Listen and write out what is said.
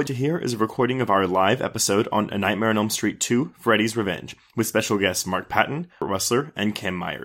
to hear is a recording of our live episode on A Nightmare on Elm Street 2 Freddy's Revenge with special guests Mark Patton, Rusler, and Kim Myers.